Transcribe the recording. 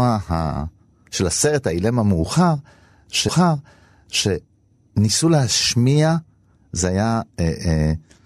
ה, של הסרט האילם המאוחר, שניסו להשמיע, זה היה, אה, אה,